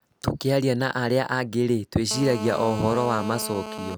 Tũkĩaria na arĩ angĩ rĩ, tũĩciragia o,ũhoro wa macokio